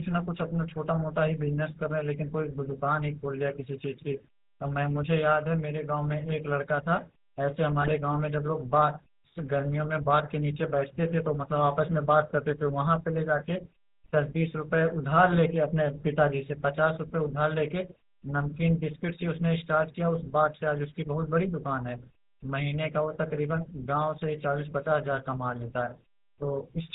ना कुछ अपना छोटा मोटा ही बिजनेस कर रहे हैं लेकिन कोई दुकान ही खोल लिया किसी चीज की अब मैं मुझे याद है मेरे गाँव में एक लड़का था ऐसे हमारे गाँव में जब लोग बाग गर्मियों में बाग के नीचे बैठते थे तो मतलब आपस में बात करते थे वहां पे ले जाके दस बीस रुपए उधार लेके अपने पिताजी से पचास रुपए उधार लेके नमकीन बिस्किट से उसने स्टार्ट किया उस बाट से आज उसकी बहुत बड़ी दुकान है महीने का वो तकरीबन गांव से चालीस पचास हजार कमा लेता है तो इस